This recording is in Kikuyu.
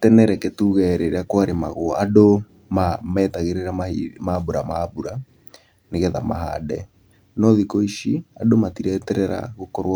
tene reke tuge rĩrĩa kwarĩmagwo andũ, metagĩrĩra mambura ma mbura, nĩgetha mahande.No thikũ ici, andũ matireterera gũkoro